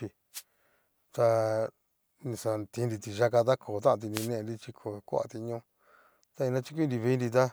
ta ni xan tinri tiyaka tá kotanti nedri chí ko kuati ñoo, ta nachukuinri veinri tá,